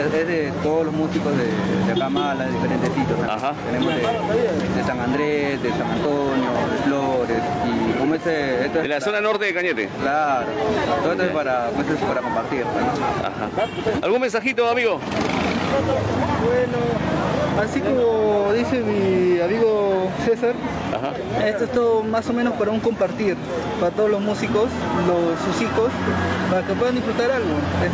Es, de todos los músicos de, de Mala, de diferentes sitios. Tenemos de, San Andrés, de San Antonio, de Flores, y como De la zona norte de Cañete. Claro. Todo esto es para, pues, para compartir. ¿Algún mensajito, amigo? Bueno. Así como dice mi amigo César, esto es todo más o menos para un compartir, para todos los músicos, los, sus hijos, para que puedan disfrutar algo esta